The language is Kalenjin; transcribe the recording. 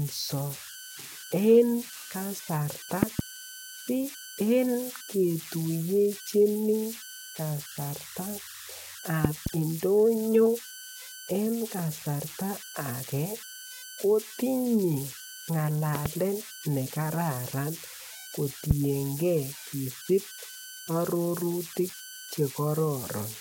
eng kasarta si eng ketuyechini kasartab indonyo eng kasarta age kotinye ngalalet me kararan kotiengen kisib ororitik che kororon.